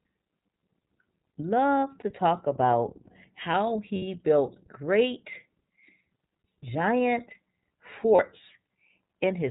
loved to talk about how he built great, giant forts in his